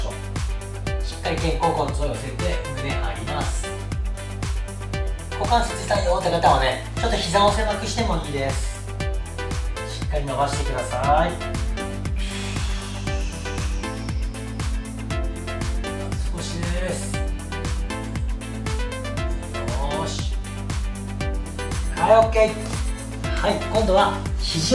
ょうしっかり肩甲骨を寄せて胸張ります股関節痛いよって方はねちょっと膝を狭くしてもいいですしっかり伸ばしてくださいはい OK はい今度は肘